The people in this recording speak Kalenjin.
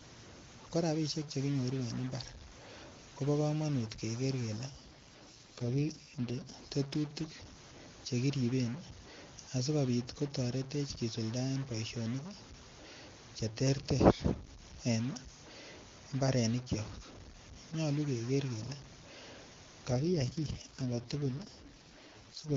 Ko rapishek che kinyoru en imbar ko bo kamanut keker kele kakinde tetutik chekiriben asikobit kotaretech kisuldaen boishonik che terter en mbarenikchok. Nyolu keker kele kakiyai ki ake tukul